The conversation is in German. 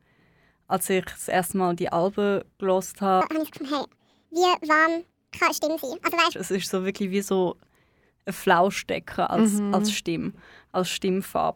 Als ich das erste Mal die Alben gelesen habe, habe ich so gefunden, hey, wie warm kann eine Stimme sein? Also weißt, es ist so wirklich wie so ein Flaustecker als, mhm. als Stimme, als Stimmfarbe.